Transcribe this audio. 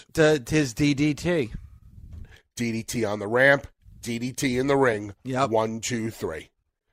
The, his DDT. DDT on the ramp, DDT in the ring. Yep. One, two, three.